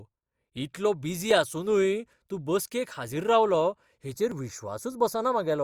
इतलो बिजी आसुनूय तूं बसकेक हाजीर रावलो हेचेर विस्वासूच बसना म्हागेलो!